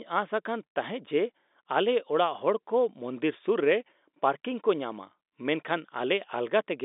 ᱟᱸᱥ ᱟᱠᱟᱱ ᱛᱟᱦᱮᱸᱜ ᱡᱮ ᱟᱞᱮ ᱚᱲᱟᱜ ᱦᱚᱲᱠᱚ ᱢᱚᱱᱫᱤᱨ ᱥᱩᱨ ᱨᱮ ᱯᱟᱨᱠᱤᱝ ᱠᱚ ᱧᱟᱢᱟ, ᱢᱮᱱᱠᱷᱟᱱ ᱟᱞᱮ ᱟᱞᱜᱟ ᱛᱮᱜᱮ